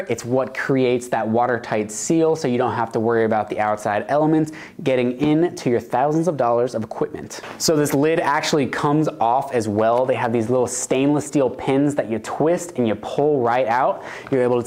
It's what creates that watertight seal so you don't have to worry about the outside elements getting into your thousands of dollars of equipment. So this lid actually comes off as well. They have these little stainless steel pins that you twist and you pull right out. You're able to